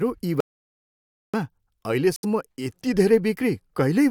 ईवाणिज्य अहिलेसम्म यति धेरै बिक्री कहिल्यै